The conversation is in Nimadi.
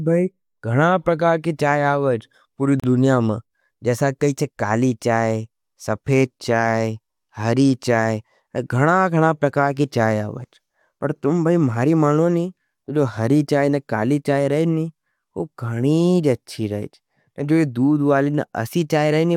भाई, घणा प्रकार के चाय आओज पूरी दुनिया में जैसा कही छे काली चाय, सफेट चाय, हरी चाय ने घणा-घणा प्रकार के चाय आओज। पर तुम महरी मानो नी हरी चाय ने काली चाय रही नी ओ घनी अच्छी रहिच। दूध वाली ने ऐसी चाय रही